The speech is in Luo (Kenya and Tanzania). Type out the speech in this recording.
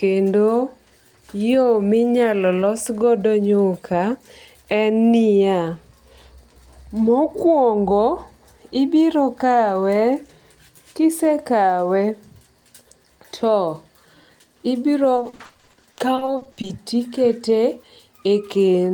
kendo yo minyalo losgodo nyuka en niya, mokwongo ibiro kawe kisekawe to ibiro kawo pi tikete e kendo